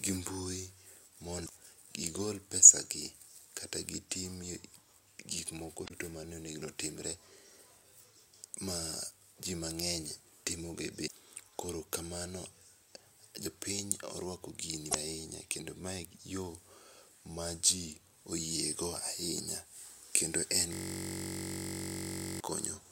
gi mbui mondo gi gol pesa gi kata gi tim gik moko duto ma ne onego timre ma ji mang'eny timo ga e bengi .Koro kamano jo piny orwako gini ahinya ,kendo ma e yo ma ji oyie go ahinya kendo en konyo